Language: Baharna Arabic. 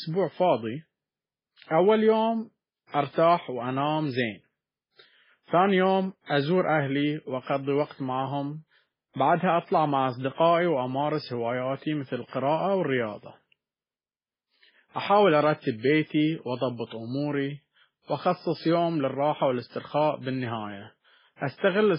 أسبوع فاضي، أول يوم أرتاح وأنام زين، ثاني يوم أزور أهلي وأقضي وقت معهم. بعدها أطلع مع أصدقائي، وأمارس هواياتي مثل القراءة أو الرياضة. أحاول أرتب بيتي وأظبط أموري، وأخصص يوم للراحة والاسترخاء. بالنهاية، أستغل